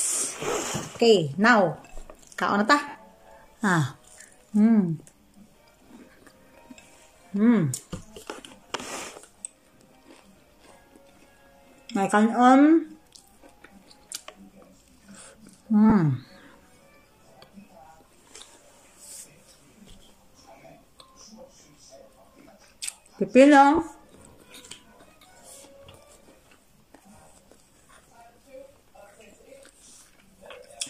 Okay, now. Kaon na ta. Ah. Hmm. Hmm. May kanon. Hmm. biết không